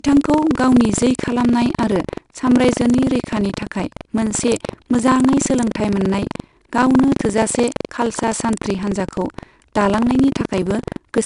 बिथांखौ गावनि जै खालामनाय आरो साम्रायजोनि रैखानि थाखाय मोनसे मोजाङै सोलोंथाय मोननाय, गावनो थोजासे खालसा सान्थ्रि हान्जाखौ दालांनायनि थाखायबो